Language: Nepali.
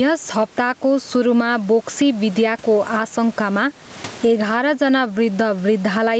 यस हप्ताको सुरुमा बोक्सीविद्याको आशङ्कामा एघारजना वृद्धवृद्धालाई